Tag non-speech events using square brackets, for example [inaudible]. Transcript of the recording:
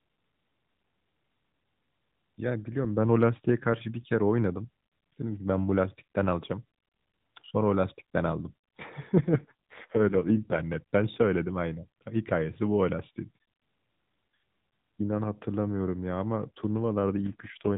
Ya biliyorum ben o lastiğe karşı bir kere oynadım. Dedim ki ben bu lastikten alacağım. Sonra o lastikten aldım. [laughs] Öyle oldu. internetten söyledim aynen. Hikayesi bu o lastiğin. İnan hatırlamıyorum ya ama turnuvalarda ilk üçte